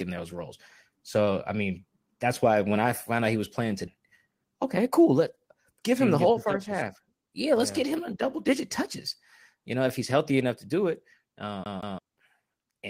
in those roles. So I mean, that's why when I found out he was playing today, okay, cool. Let give him the whole first half. Yeah, let's yeah. get him on double digit touches you know, if he's healthy enough to do it. Um,